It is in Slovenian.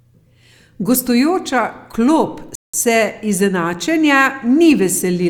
Gostujoča klop se izenačenja ni veselila.